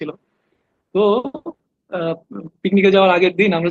ছিল তো পিকনিকে যাওয়ার আগের দিন আমরা